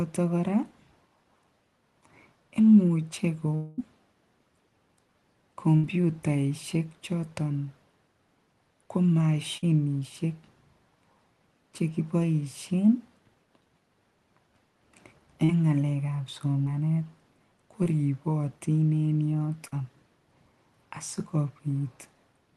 kora imuche kouu kompyutaishek choton ko mashinishek chekiboishen en ngalekab koribotin en yoton asikobit